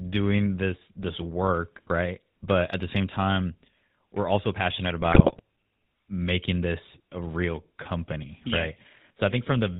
doing this this work, right? But at the same time, we're also passionate about making this a real company, yeah. right? So I think from the